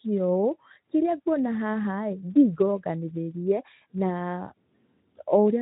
ũũ, kĩrĩa nguona haha rĩ, thiĩ ngonganĩrĩrie na o ũrĩa